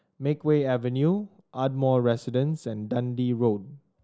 Makeway Avenue Ardmore Residence and Dundee Road